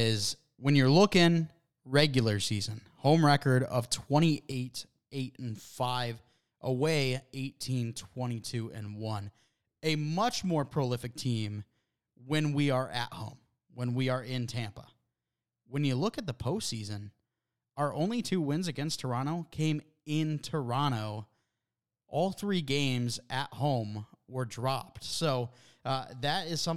is when you're looking regular season home record of 28 8 and 5 away 18, 22, and 1. A much more prolific team when we are at home, when we are in Tampa. When you look at the postseason, our only two wins against Toronto came in Toronto. All three games at home were dropped. So uh, that is